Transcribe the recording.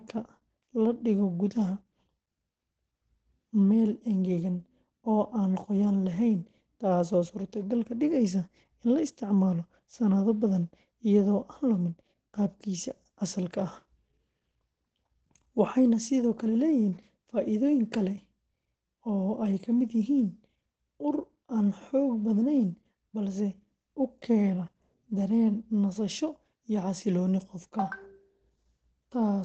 marka la dhigo gudaha meel engegan oo aan qoyaan lahayn, taasoo suurtagal ka dhigaysa in la isticmaalo sanado badan iyadoo aan lumin qaabkiisa asalka ah, waxayna sidoo kale leeyihiin faa’iidooyin kale oo ay ka mid yihiin ur aan xoog badanayn balse u keena dareen nasasho iyo xasillooni qofka, taasoo sabab u